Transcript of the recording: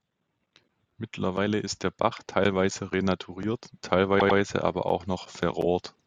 Mittlerweile ist der Bach teilweise renaturiert, teilweise aber auch noch verrohrt.